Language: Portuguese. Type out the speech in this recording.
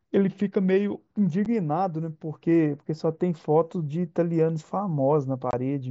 ele fica meio indignado, né? Porque, porque só tem foto de italianos famosos na parede.